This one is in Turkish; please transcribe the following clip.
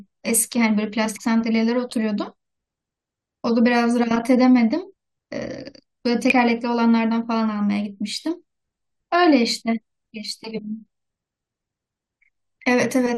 eski hani böyle plastik sandalyelere oturuyordum. O da biraz rahat edemedim. E, böyle tekerlekli olanlardan falan almaya gitmiştim. Öyle işte geçti. gibi. Evet evet